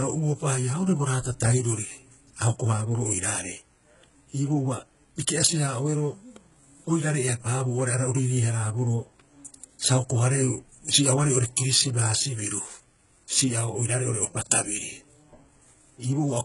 pisaro'uopa haia oo'ore bo raata tahirori, a hoko- haaboroo oiraarei. Iiboo ua biki'asi- haa'oeroo oirare eapaabuu areha o riirii- haraaboroo sa hoko- hareeu si'aoareii oo'ore kirisibaasi biru si'ao oiraarei oo'ore opa tabiri. Iiboo ua o